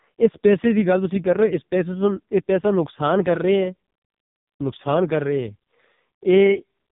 اس پیسے دی گل تسیں کر رہے ہیں۔ اس پیسہ نقصان کر رہے ہیں۔ نقصان کر رہے ہیں۔